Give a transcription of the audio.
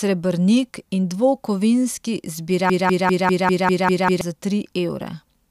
srebrnik in dvokovinski zbirateljski za tri evre.